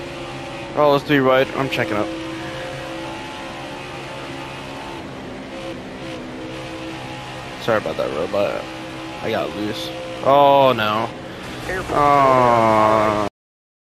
Oh, let's do right. I'm checking up. Sorry about that robot. I got loose. Oh no. Oh.